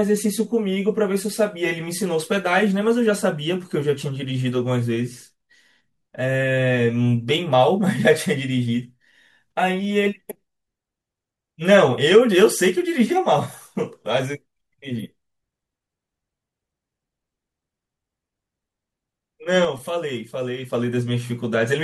exercício comigo para ver se eu sabia. Ele me ensinou os pedais, né, mas eu já sabia porque eu já tinha dirigido algumas vezes, É, bem mal, mas já tinha dirigido. Aí Não, eu, eu sei que eu dirigia mal. Às vezes eu dirigi. Não, falei, falei, falei das minhas dificuldades. Ele